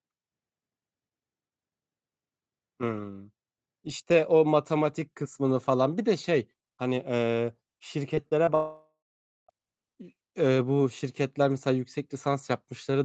Hmm. İşte o matematik kısmını falan. Bir de şey hani e, şirketlere e, bu şirketler mesela yüksek lisans yapmışları